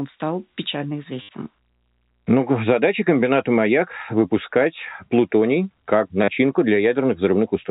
он стал печально известен? Ну, задача комбината «Маяк» — выпускать плутоний как начинку для ядерных взрывных